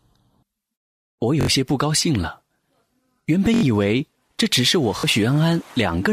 我有些不高兴了。原本以为这只是我和许安安两个